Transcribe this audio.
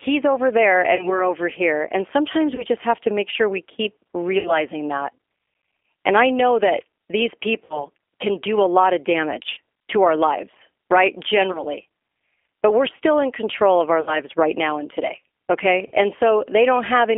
he's over there and over here. And sometimes just have to make sure we keep realizing that. And I know that these people can do a lot of damage to our lives, right? Generally. But we're still in control of our lives right now and today. Okay. And so they don't have